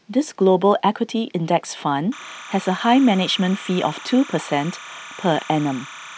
this global equity index fund has A high management fee of two percent per annum